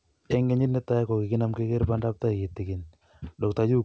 �Eng kenyit natai kogiginam keger pandap tai kitigin,� Dkt yu